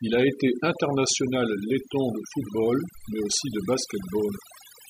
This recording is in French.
Il a été international letton de football mais aussi de basket-ball.